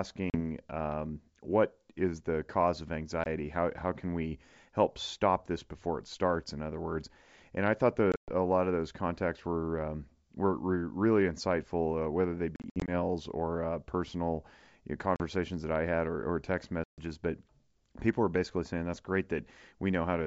asking um, what is the cause of anxiety? How how can we help stop this before it starts? In other words, and I thought the a lot of those contacts were um, were, really insightful, uh, whether they be emails or uh, personal you know, conversations that I had or, or text messages, but people are basically saying that's great that we know how to